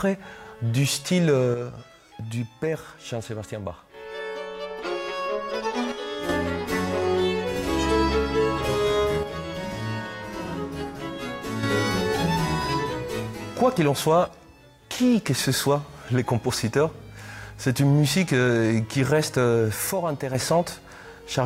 près du style du père Jean-Sébastien Bach. quoi qu'il en soit, qui que ce soit, les compositeurs, c'est une musique euh, qui reste euh, fort intéressante, chargée